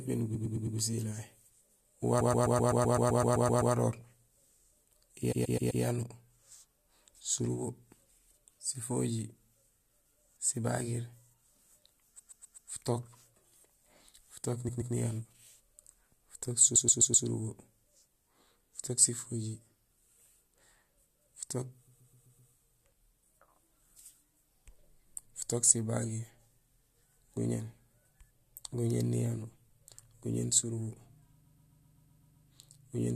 épiin gusilay: waroor, yanuur, surubo, sifojiir, sibagiir, futook, futook niyanuur, futook surubo, futook sifojiir, futook sibagiir, guñéén, guñéén niyanuur, guñéén surubo, guñéén